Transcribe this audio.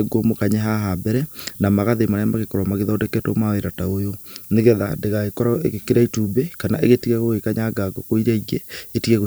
mũkanye haha mbere, na magathĩ marĩa magĩkoragwo magĩthondeketwo ma wĩra ta ũyũ, nĩgetha ndĩgagĩkorwo ĩgĩkĩrĩa itumbĩ kana ĩgĩtige gũgĩkanyanga ngũkũ iria ingĩ, ĩtige